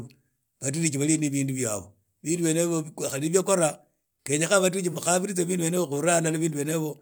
badiriji bali ne bindu byabo bibdu byene hibyo. khenyekha badiriji khukhabirize bindu byene hibyo khumanye ha